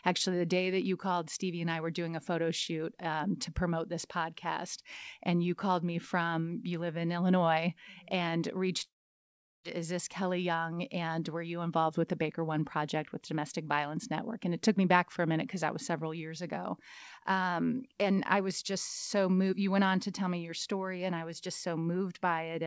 actually, the day that you called, Stevie and I were doing a photo shoot um, to promote this podcast. And you called me from, you live in Illinois, mm-hmm. and reached Is this Kelly Young? And were you involved with the Baker One project with Domestic Violence Network? And it took me back for a minute because that was several years ago. Um, and I was just so moved. You went on to tell me your story, and I was just so moved by it.